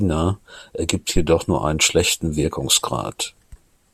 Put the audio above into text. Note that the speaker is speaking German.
ergibt jedoch nur einen schlechten Wirkungsgrad.